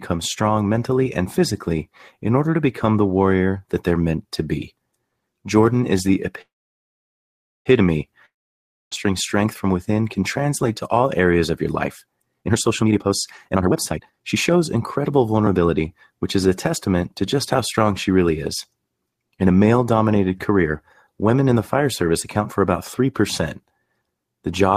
become strong mentally and physically in order to become the warrior that they're meant to be. Jordan is the epitome fostering strength from within can translate to all areas of your life. In her social media posts and on her website, she shows incredible vulnerability, which is a testament to just how strong she really is. In a male dominated career, women in the fire service account for about 3%. The job